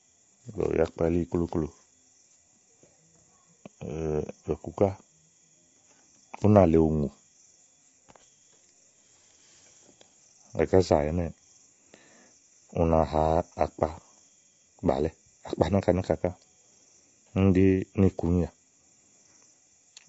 ì yàá kpalí iklóklo lɔ̀ku ká únà lèe ùŋù, àgázà ɛnɛ́ɛ, u na ha akpa bàlɛ́, akpa náka náka ká. úni ɖí níìkúnya,